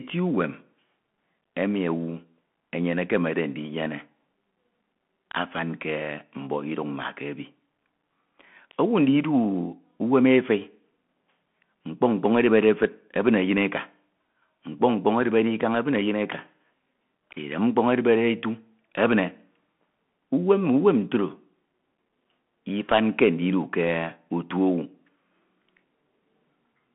Eti uwem, emi owu enyene ekenade ndiyene nfan ke mbokiduñ ke ufok ma ke ebi owu ndidu uwem eti mkpoñ edimere etud ebine eyin eka mkpọñ ukpọñ edimere ikañ ebine eyin eka edem mkpoñ edimere etu ebin uwem uwem ntro ufake ndidu ke otu owu,